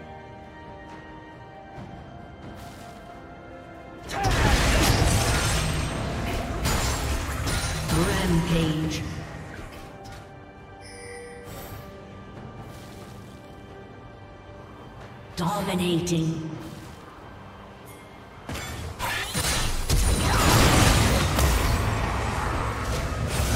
Dominating.